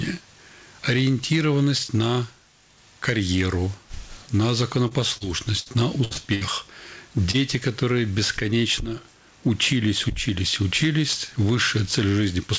Ориентированность на карьеру, на законопослушность, на успех. Дети, которые бесконечно учились, учились, учились. Высшая цель жизни –